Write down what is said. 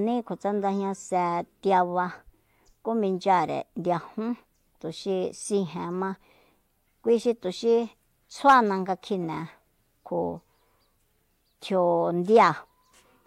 aní kutsa ndajñase tiaba ku minchyare ndiajun tuxi sijen ma kuixi tuxi tsjuana nga kjine'an kjo tjio ndia